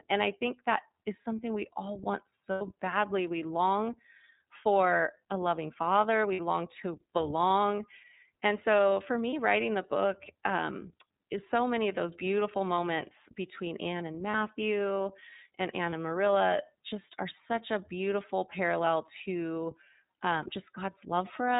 And I think that is something we all want so badly. We long for a loving father. We long to belong. And so for me, writing the book, um, is so many of those beautiful moments between Anne and Matthew and Anne and Marilla just are such a beautiful parallel to um, just God's love for